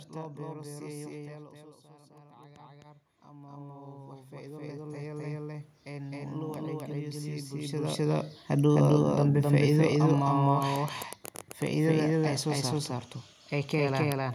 dhirta loo beero si ay wax tayo leh usoo saaro dhulka cagaar amao oo wax faaido leh tayo leh een loo wacyi galiyo bulshada hadhow danbe faaido ama wax faaidada ay soo saarto ka helaan